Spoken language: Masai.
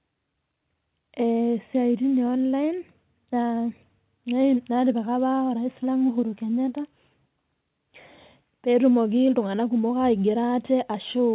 esiatin e online naa netipika apa orais lang Uhuru Kenyatta peetumoki iltungana kumok aigero ate ashu